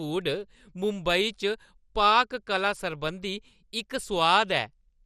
Food Mumbai च पाक-कला सरबंधी इक सोआद ऐ।